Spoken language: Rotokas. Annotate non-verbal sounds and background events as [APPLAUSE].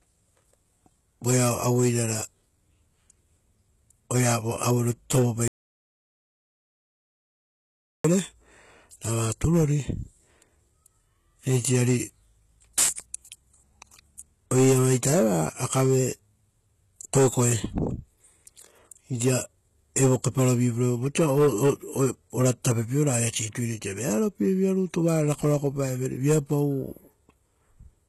voeao aue irara oea auero tovopai rava turori eisi ari [NOISE] oira iva ita akave koekoe, iria evo kepa rovi-vosa ora tape pieu ra oira situeri osa vearo pie vira rutu vaara rakorako pae vere, viapau.